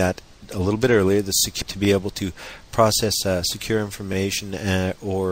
that a little bit earlier, the security to be able to process uh, secure information uh, or